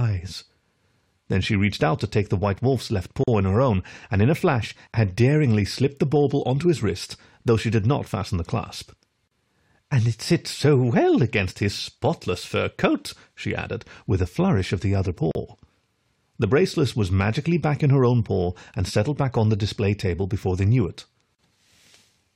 eyes. Then she reached out to take the white wolf's left paw in her own, and in a flash had daringly slipped the bauble onto his wrist, though she did not fasten the clasp. And it sits so well against his spotless fur coat, she added, with a flourish of the other paw. The bracelet was magically back in her own paw and settled back on the display table before they knew it.